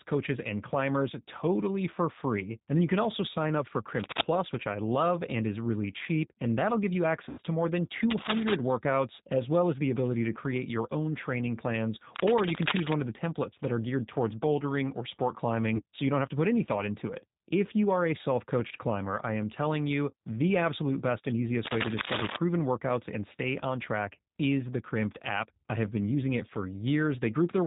coaches and climbers totally for free. And then you can also sign up for Crimpd Plus, which I love and is really cheap. And that'll give you access to more than 200 workouts, as well as the ability to create your own training plans. Or you can choose one of the templates that are geared towards bouldering or sport climbing, so you don't have to put any thought into it. If you are a self coached climber, I am telling you the absolute best and easiest way to discover proven workouts and stay on track is the Crimpd app. I have been using it for years. They group their